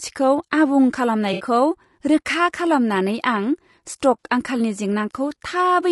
आबुं खालामनायखौ रोखा खालामनानै, आं स्टक आंखालनि जेंनाखौ थाबै